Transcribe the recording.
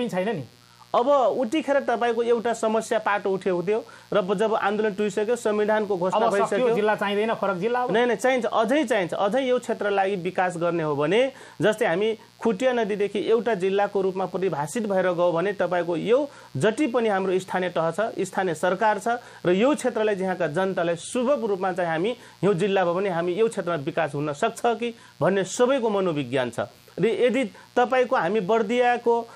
पनि छैन नि अब उतिखेर तपाईँको एउटा समस्या पाटो उठेको थियो र जब आन्दोलन टुइसक्यो संविधानको घोषणा भइसक्यो जिल्ला चाहिँदैन फरक जिल्ला नै नै चाहिन्छ अझै चाहिन्छ अझै यो क्षेत्र लागि विकास गर्ने हो भने जस्तै हामी खुटिया नदीदेखि एउटा जिल्लाको रूपमा परिभाषित भएर गयो भने तपाईँको यो जति पनि हाम्रो स्थानीय तह छ स्थानीय सरकार छ र यो क्षेत्रलाई यहाँका जनतालाई सुभव रूपमा चाहिँ हामी यो जिल्ला भयो भने हामी यो क्षेत्रमा विकास हुन सक्छ कि भन्ने सबैको मनोविज्ञान छ र यदि तपाईँको हामी बर्दियाको